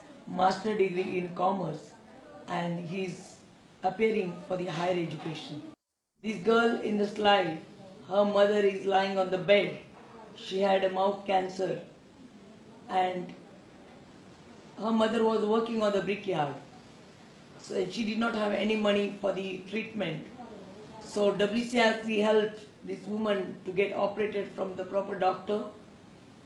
master degree in commerce and he's appearing for the higher education. This girl in the slide, her mother is lying on the bed. She had a mouth cancer and her mother was working on the brickyard. So she did not have any money for the treatment. So WCRC helped this woman to get operated from the proper doctor.